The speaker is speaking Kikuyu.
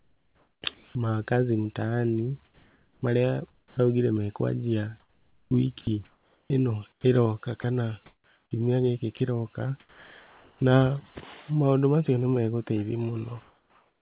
ma Kazi Mtaani marĩa araugire mekwanjia wiki ĩno ĩroka kana kiumia gĩkĩ kĩroka na maũndũ macio nĩmegũteithi mũno